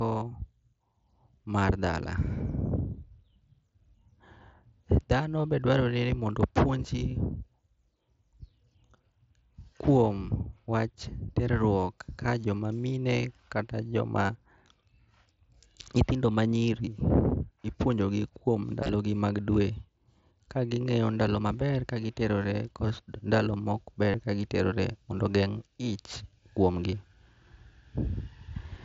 mar dala. Thano be dwarore ni mondo opuonji kuom wach teruok ka jomamine kata joma nyithindo manyiri ipuonjogi kuom ndalogi mag dwe, kagingi'yo ndalo maber kagiterore koso ndalo ma ok ber mondo ogeng' ich kuomgi.